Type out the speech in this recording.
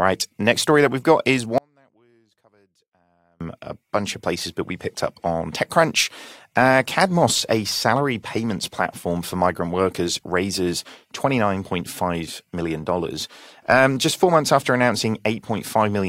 right. Next story that we've got is one a bunch of places, but we picked up on TechCrunch. Uh, Kadmos, a salary payments platform for migrant workers, raises $29.5 million. Um, just four months after announcing 8.5 million